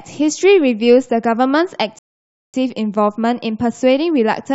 history reveals the government's active involvement in persuading reluctant